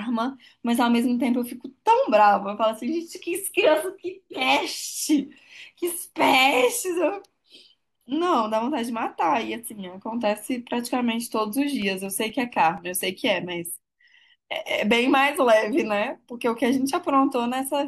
karma, mas ao mesmo tempo eu fico tão brava. Eu falo assim, gente, que criança, que peste! Que pestes! Não, dá vontade de matar. E assim, acontece praticamente todos os dias. Eu sei que é karma, eu sei que é, mas. É bem mais leve, né? Porque o que a gente aprontou nessa